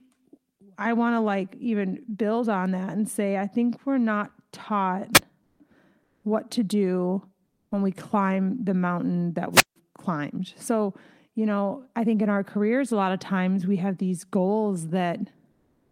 I want to like even build on that and say I think we're not taught what to do when we climb the mountain that climbed. So, you know, I think in our careers, a lot of times we have these goals that